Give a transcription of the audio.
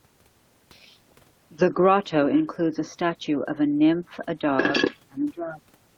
The grotto includes a statue of a nymph, a dog, and a dragon.